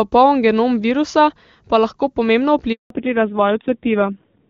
popoln genom virusa, pa lahko pomembno vpliva pri razvoju cepiva.